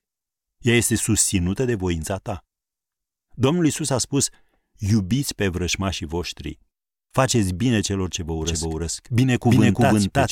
Ea este susținută de voința ta. Domnul Isus a spus, iubiți pe vrășmașii voștri, faceți bine celor ce vă urăsc, binecuvântați pe